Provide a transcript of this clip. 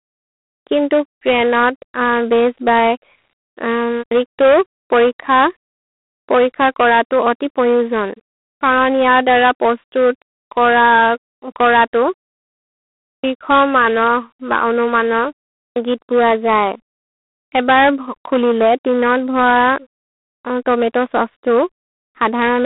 किन्तु क्रेनोत् बसेद् ब्य् रिक्तो। परिख परिख कोरतु अति पयुजोन् परनिय दर पोस्तुत् कोरतु रिख मनो ब अनु मनो गित् पुअ जये एबर् खुलिले। तिनोत् भ तोमतो सौचे तु हधरनोते